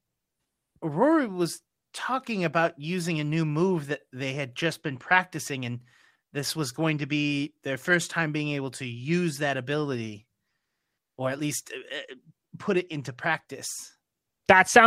Rory was talking about using a new move that they had just been practicing, and this was going to be their first time being able to use that ability, or at least uh, uh, put it into practice. That